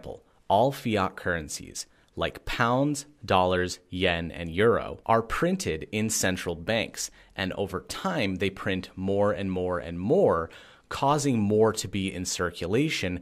all fiat currencies like pounds, dollars, yen, and euro, are printed in central banks. And over time, they print more and more and more, causing more to be in circulation,